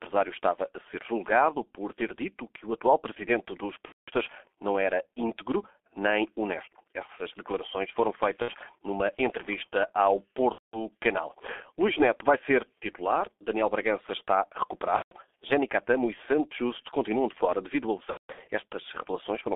empresário estava a ser julgado por ter dito que o atual presidente dos portistas não era íntegro nem honesto. Essas declarações foram feitas numa entrevista ao Porto Canal. Luís Neto vai ser titular, Daniel Bragança está recuperado, Jenny Catamo e Santos Justo continuam de fora devido à lesão. Estas revelações foram